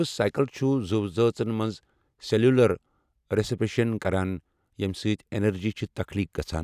Cycle چھُ زو زٲژن مَنٛز سیلیولَر ریسپایریشَن کَران یَمہٕ سۭتۍ اینرجی چھِ تَخلیٖق گَژھان۔